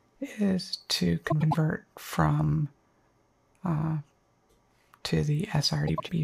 is to convert from uh, to the sRGB